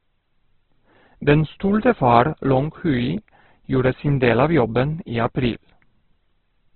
Den stolte far Long Hui gjorde sin del av jobben i april.